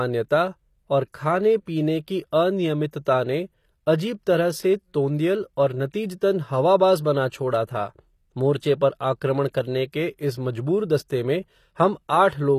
असामान्यता, और खाने पीने की अनियमितता ने, अजीब तरह से, तोंदियल, और नती जतन, हवाबाज़ बना छोड़ा था, मोर्चे पर आक्रमण करने के इस मजबूर दस्ते में, हम आठ लोग